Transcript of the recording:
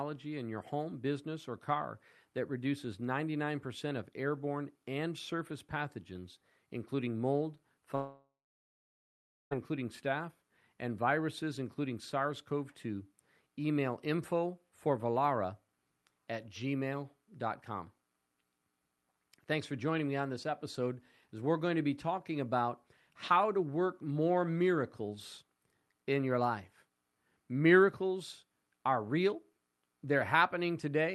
in your home, business, or car that reduces 99% of airborne and surface pathogens, including mold, including staph, and viruses, including SARS CoV 2, email info for Vollara at gmail.com. Thanks for joining me on this episode as we're going to be talking about how to work more miracles in your life. Miracles are real, they're happening today,